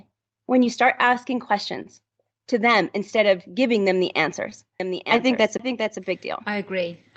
when you start asking questions to them instead of giving them the answers. I think that's a I agree. I agree. That's